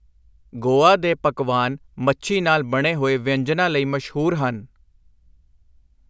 ਗੋਆ ਦੇ ਪਕਵਾਨ, ਮੱਛੀ ਨਾਲ ਬਣੇ ਹੋਏ ਵਿਅੰਜਨਾ ਲਈ ਮਸ਼ਹੂਰ ਹਨ I